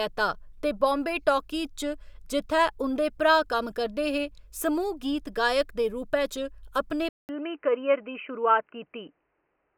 लैता ते बाम्बे टाकीज च, जित्थै उं'दे भ्राऽ कम्म करदे हे, समूह गीत गायक दे रूपै च अपने फिल्मी करियर दी शुरुआत कीती।